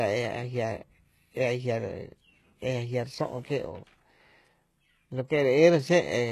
la jia’ e a jia’ re sö’ kie’ e kie re ééra xen e